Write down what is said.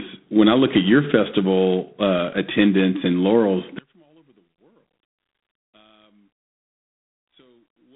is when I look at your festival uh, attendance and laurels, they're from all over the world. Um, so what